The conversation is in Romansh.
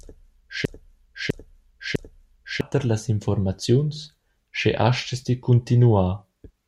reparter las informaziuns, sche astgas ti cuntinuar.